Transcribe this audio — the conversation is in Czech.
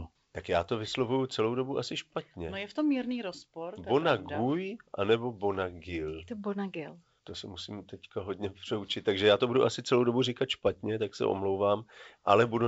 Tak já to vyslovuju celou dobu asi špatně. No je v tom mírný rozpor. To Bonagui anebo Bonagil. Je to Bonagil. To se musím teďka hodně přeučit, takže já to budu asi celou dobu říkat špatně, tak se omlouvám, ale budu